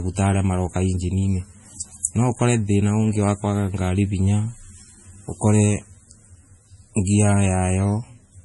maguta aria maroka injininay nwa okore thina ongay wa kwoga ngari vinya, okore ngia yay o